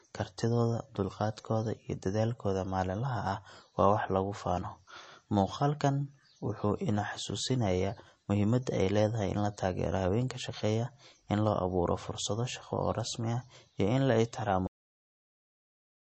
Kartidooda, dulqaadkooda, iyo dadaalkooda maalinlaha ah waa wax lagu faano. Muuqaalkan wuxuu inoo xasuusinayaa muhiimadda ay leedahay in la taageero haweenka shaqeeya, in loo abuuro fursado shaqo oo rasmi ah, iyo in la ixtiraamo